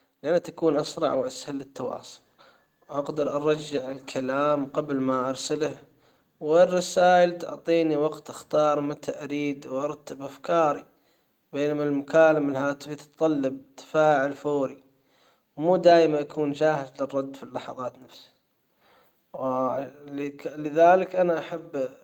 يا ريت يكون اسرع واسهل للتواصل أقدر اراجع الكلام قبل ما ارسله. والرسايل تعطيني وقت اختار متى أريد وارتب افكاري. بينما المكالمة الهاتفية تتطلب تفاعل فوري ومو دايم أكون جاهز للرد في اللحظات نفسها لذلك انا احب